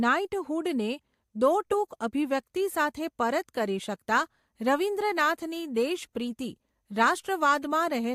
night હુડને દો ટૂક અભિ વ્યક્તિ સાથે પરત કરી શકતા, રવીન્દ્ર નાથની દેશ પ્રીતિ, રાષ્ટ્ર વાદમાં